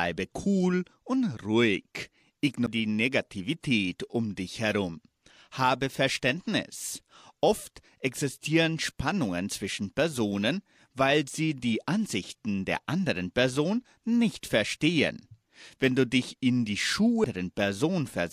Bleibe cool und ruhig. Ignoriere die Negativität um dich herum. Habe Verständnis. Oft existieren Spannungen zwischen Personen, weil sie die Ansichten der anderen Person nicht verstehen. Wenn du dich in die Schuhe anderen Person